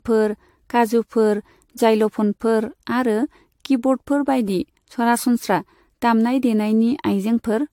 ड्रामफोर, काजुफोर, जाइल'फनफोर आरो किबर्डफोर बायदि सरासनस्रा दामनाय देनायनि आयजेंफोर